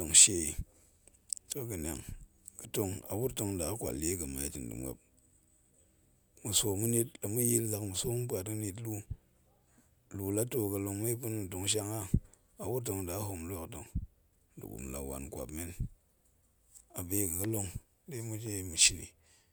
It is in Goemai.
shie yi toh ga kiang gatong a wuro tong ɗa kut die gamai ta nda̱ muop ma̱swo manet tong maya̱a̱l zak ma̱swa mapuat marret lu, lu too galong pa̱na̱ me tong shiang a? Awuru tong ɗa hoom lu hok ta nda̱ gurum la wan nkwap men a bi ga ga̱long ɗe maɗe tang mashing yi